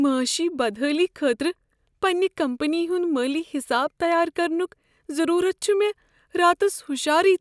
معٲشی بدحٲلی خٲطرٕ پننہ کمپنی ہُند مٲلی حساب تیار کرنک ضروٗرت چھُ مےٚ راتس ہشارے